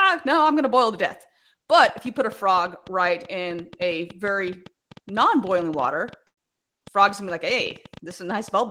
no, I'm going to boil to death. But if you put a frog right in a very non boiling water, frog's gonna be like, hey, this is a nice bubble bath.